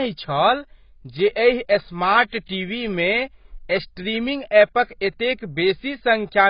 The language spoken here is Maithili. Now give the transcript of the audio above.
नहि छल जे एहि स्मार्ट टीवीमे स्ट्रीमिंग ऐपक एतेक बेसी संख्या